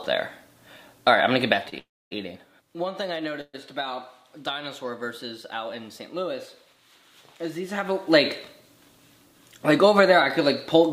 there. All right, I'm gonna get back to eating. One thing I noticed about Dinosaur versus out in St. Louis is these have a, like, like over there I could like pull,